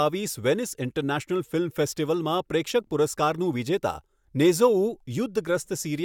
બાવીસ Venice international film ફેસ્ટિવલમાં પ્રેક્ષક પુરસ્કારનો વિજેતા, નેઝોઉહ યુદ્ધગ્રસ્ત